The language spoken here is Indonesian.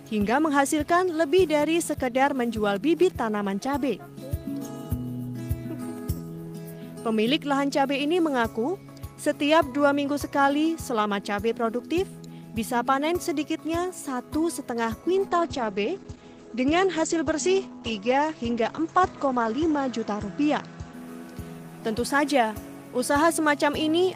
hingga menghasilkan lebih dari sekedar menjual bibit tanaman cabai. Pemilik lahan cabai ini mengaku setiap dua minggu sekali selama cabai produktif bisa panen sedikitnya satu setengah kuintal cabai dengan hasil bersih 3 hingga 4,5 juta rupiah. Tentu saja, usaha semacam ini